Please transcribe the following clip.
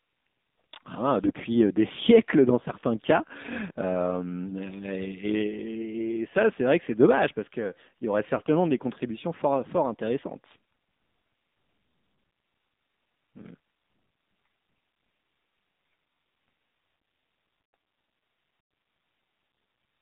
hein, depuis euh, des siècles dans certains cas. Euh, et, et ça, c'est vrai que c'est dommage parce qu'il y aurait certainement des contributions fort, fort intéressantes. Mm,